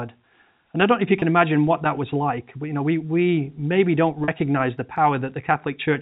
And I don't know if you can imagine what that was like. You know, we, we maybe don't recognize the power that the Catholic Church